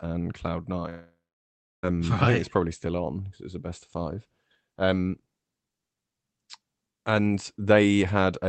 and Cloud Nine. Um, right. it's probably still on because it was a best of five. Um, and they had